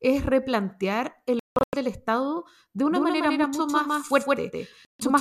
es replantear el rol del Estado de una manera mucho más fuerte, mucho más